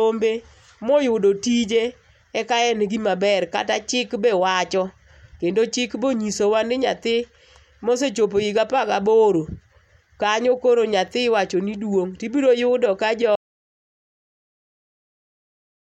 sombe ma oyudo tije eka en gima ber kata chik be wacho kendo chik be onyisowa ni nyathi ma osechopo higa apar gi aboro kanyo koro nyathi iwacho ni duong' to ibiro yudo ka jogi,